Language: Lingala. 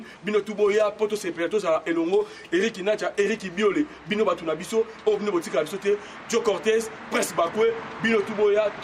bino tuboya po tosepela tozala elongo eriki natia eriki biole bino bato na biso oyo oh, bino botikala biso te jo cortes presse bakwe bino tuboya